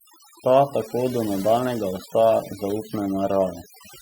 Ta tako do nadaljnjega ostaja zaupne narave.